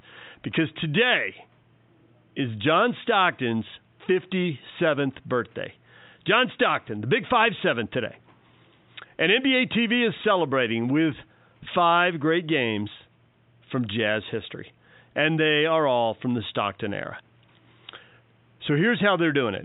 because today is John Stockton's 57th birthday. John Stockton, the big 5 7 today. And NBA TV is celebrating with five great games from Jazz history, and they are all from the Stockton era. So here's how they're doing it